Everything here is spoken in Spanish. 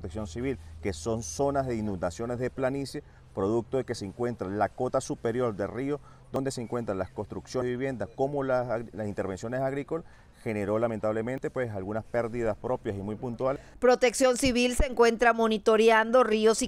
Protección Civil, que son zonas de inundaciones de planicie, producto de que se encuentra la cota superior del río, donde se encuentran las construcciones de viviendas como las, intervenciones agrícolas, generó lamentablemente pues algunas pérdidas propias y muy puntuales. Protección Civil se encuentra monitoreando ríos y